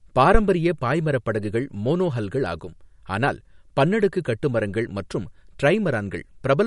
பாரம்பரிய பாய்மரப் படகுகள் மோனோஹல்கள் ஆகும், ஆனால் பன்னடுக்கு கட்டுமரங்கள் மற்றும் டிரைமரான்கள்